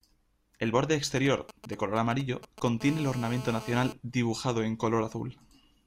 El borde exterior, de color amarillo, contiene el ornamento nacional dibujado en color azul.